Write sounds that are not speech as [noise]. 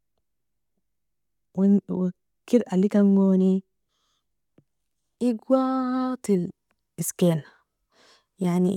[hesitation] ker alikangoni eig wati iskina, yani